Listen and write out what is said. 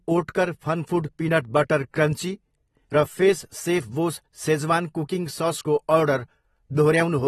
Oetker Funfoods peanut butter crunchy र फेस सेफबोस सेज्वान कुकिङ ससको अर्डर दोहोऱ्याउनुहोस्।